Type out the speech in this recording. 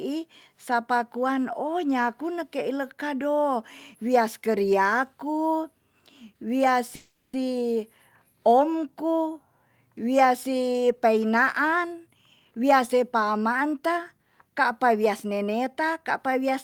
ti'i sapakuan o nyaku neke lek kado wias keriaku, wias si om ku, wias si pai naan, wiase pamanta, ka pa wias neneta, kapa wias